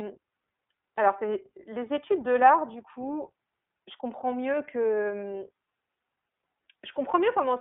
c'est les études de l'art, du coup, je comprends mieux que hum, je comprends mieux comment